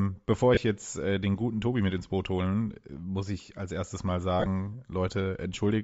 bevor ich jetzt äh, den guten Tobi mit ins Boot holen, muss ich als erstes mal sagen, Leute, entschuldigt,